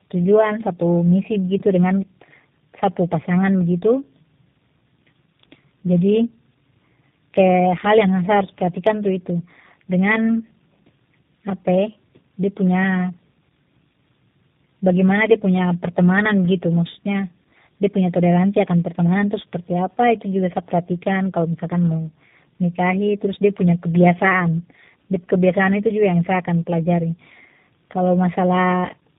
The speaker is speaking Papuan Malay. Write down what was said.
tujuan satu misi begitu dengan sa pu pasangan begitu jadi kaya hal yang sa harus perhatikan tu itu dengan de punya, bageman de punya pertemanan begitu maksudnya de punya toleransi akan pertemanan tu seperti apa itu juga sa perhatikan kalo misalkan mo nikahi trus de punya kebiasaan dep kebiasaan itu juga yang sa akan pelajari kalo masalah.